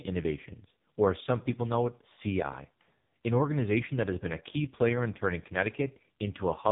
Innovations, or as some people know it, CI, an organization that has been a key player in turning Connecticut into a hub